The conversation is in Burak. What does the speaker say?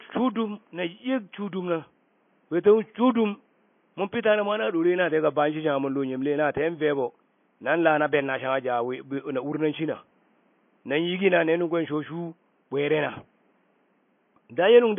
shu dum na yik shudumna beretue shu dum mon pitana mwa na ɗore na teka baan shangha monlo yemle na ten ve ɓo na la na benna shangha ja na urinan shina na yiki na ne nun kwen sho shu ɓwerena, daye nuŋ